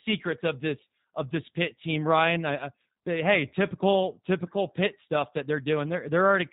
secrets of this of this Pitt team. Ryan, I, I, they, hey, typical typical Pitt stuff that they're doing. They're they're already